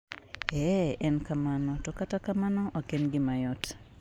Ee, en kamano, to kata kamano ok en gima yot.